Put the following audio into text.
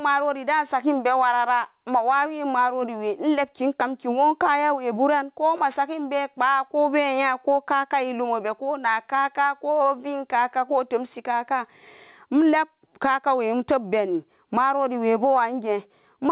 marorida sakinbe warara mawawin maroriwe ilebkin kamki gwo kayawe baran koma sakin be kpa'a kobe nya kobe kaka ilumube ko na kaka ko vi kaka ko tomsi kaka, inleb kakawwe inteb beni marori webo intubbeni marori webo ange